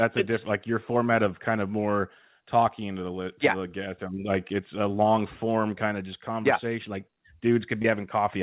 that's a different like your format of kind of more talking into the, to yeah. the guest. I am like it's a long form kind of just conversation. Yeah. Like dudes could be having coffee